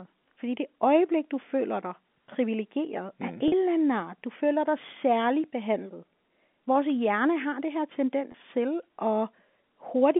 Fordi det øjeblik, du føler dig privilegeret mm. af en eller anden art, du føler dig særlig behandlet. Vores hjerne har det her tendens til at hurtigt